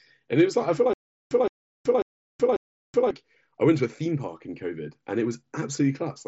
And it was like I feel like Like I went to a theme park in COVID, and it was absolutely class. Like,